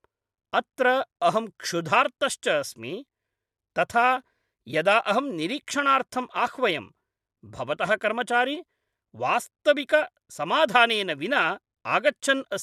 अत्र अहं क्षुधार्तश्च अस्मि। तथा यदा अहं निरीक्षणार्थम् आह्वयं, भवतः कर्मचारी वास्तविकसमाधानेन विना आगच्छन्